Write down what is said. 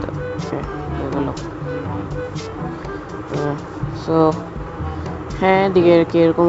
তো হ্যাঁ। হলো সো হ্যাঁ এদিকে আর কি এরকম